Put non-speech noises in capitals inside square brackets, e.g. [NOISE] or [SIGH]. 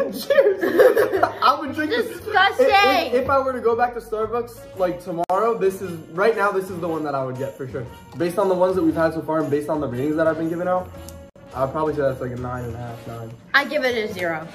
Cheers! [LAUGHS] I would drink disgusting. this. Disgusting! If, if, if, I were to go back to Starbucks, like tomorrow, this is, right now, this is the one that I would get for sure. Based on the ones that we've had so far and based on the ratings that I've been giving out, I'd probably say that's like a nine and a half, nine. I give it a zero.